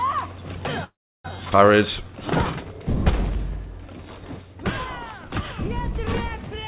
Parried. Crap.